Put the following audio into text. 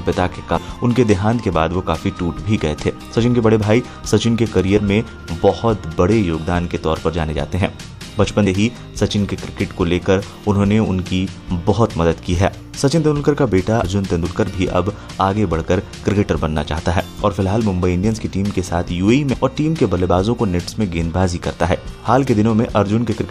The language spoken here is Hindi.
पिता के काफी उनके देहांत के बाद वो काफी टूट भी गए थे सचिन के बड़े भाई सचिन के करियर में बहुत बड़े योगदान के तौर पर जाने जाते हैं बचपन से ही सचिन के क्रिकेट को लेकर उन्होंने उनकी बहुत मदद की है सचिन तेंदुलकर का बेटा अर्जुन तेंदुलकर भी अब आगे बढ़कर क्रिकेटर बनना चाहता है और फिलहाल मुंबई इंडियंस की टीम के साथ यूएई में और टीम के बल्लेबाजों को नेट्स में गेंदबाजी करता है हाल के दिनों में अर्जुन के क्रिकेट